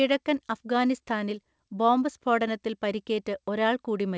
കിഴക്കൻ അഫ്ഗാനിസ്ഥാനിൽ ബോംബ് സ്‌ഫോടനത്തിൽ പരിക്കേറ്റ് ഒരാൾ കൂടി